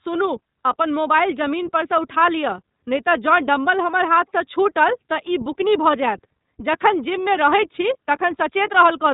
सुनू, अपन मोबाइल जमीन परसँ उठा लियऽ, नहि तँ जँ डम्बल हमर हाथसँ छूटल तँ ई बुकनी भऽ जायत, जखन जिममे रहैत छी तखन सचेत रहल